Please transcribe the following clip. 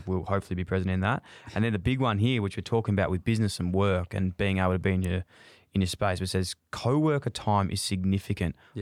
will hopefully be present in that. And then the big one here, which we're talking about with business and work and being able to be in your in your space, but says co-worker time is significant. Yeah.